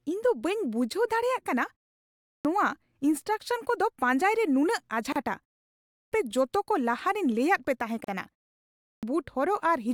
ᱤᱧ ᱫᱚ ᱵᱟᱹᱧ ᱵᱩᱡᱷᱟᱹᱣ ᱫᱟᱲᱮᱭᱟᱜ ᱠᱟᱱᱟ ᱱᱚᱣᱟ ᱤᱱᱥᱴᱨᱩᱠᱥᱚᱱ ᱠᱚ ᱫᱚ ᱯᱟᱸᱡᱟᱭ ᱨᱮ ᱱᱩᱱᱟᱹᱜ ᱟᱸᱡᱷᱟᱴᱼᱟ ᱾ ᱟᱯᱮ ᱡᱚᱛᱚ ᱠᱚ ᱞᱟᱦᱟᱨᱮᱧ ᱞᱟᱹᱭᱟᱫ ᱯᱮ ᱛᱟᱦᱮᱸ ᱠᱟᱱᱟ ᱵᱩᱴ ᱦᱚᱨᱚᱜ ᱟᱨ